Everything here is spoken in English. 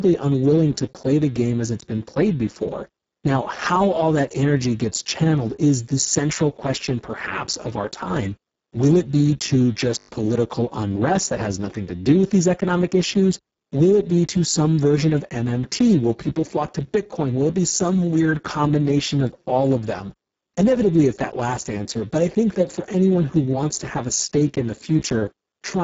unwilling to play the game as it's been played before. Now, how all that energy gets channeled is the central question, perhaps, of our time. Will it be to just political unrest that has nothing to do with these economic issues? Will it be to some version of MMT? Will people flock to Bitcoin? Will it be some weird combination of all of them? Inevitably, it's that last answer, but I think that for anyone who wants to have a stake in the future, trying